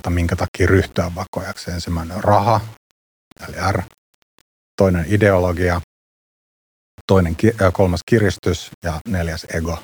minkä takia ryhtyä vakojaksi. Ensimmäinen on raha, eli R. Toinen ideologia. Toinen, kolmas kiristys ja neljäs ego.